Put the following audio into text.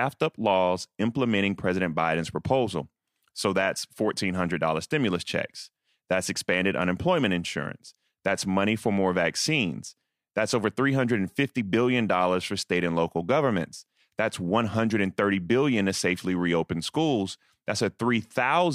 up laws implementing President Biden's proposal. So that's $1,400 stimulus checks, that's expanded unemployment insurance. That's money for more vaccines. That's over $350 billion for state and local governments. That's $130 billion to safely reopen schools. That's a $3,000